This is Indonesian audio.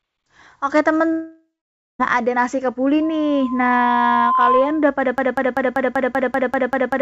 Oke teman-teman, ada nasi kebuli nih. Nah, kalian udah pada Kalau